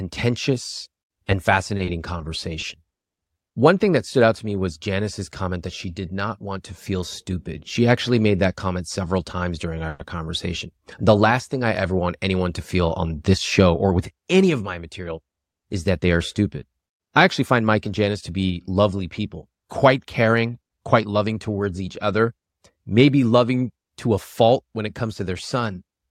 contentious and fascinating conversation. One thing that stood out to me was Janis's comment that she did not want to feel stupid. She actually made that comment several times during our conversation. The last thing I ever want anyone to feel on this show or with any of my material is that they are stupid. I actually find Mike and Janis to be lovely people, quite caring, quite loving towards each other, maybe loving to a fault when it comes to their son.